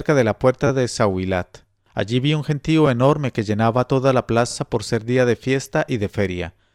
de la puerta de Sawilat. Allí vi un gentío enorme que llenaba toda la plaza por ser día de fiesta y de feria.